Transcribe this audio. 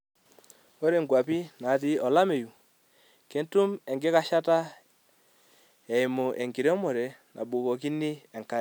Ore kwapii natii olameyu ketum enkikashata eimu enkiremore nabukokini enkare.